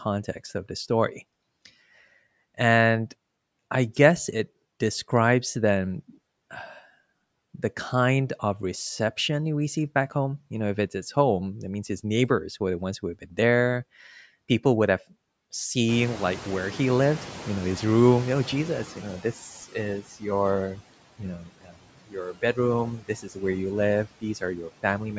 context of the story. And I guess it describes then uh, the kind of reception he received back home. You know, if it's his home, that means his neighbors were the ones who had been there people would have seen like where he lived, you know, his room. Oh, Jesus, you know, this is your, you know, um, your bedroom. This is where you live. These are your family